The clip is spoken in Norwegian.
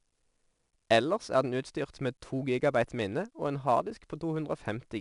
Ellers er den utstyrt med to gigabyte minne og en harddisk på 250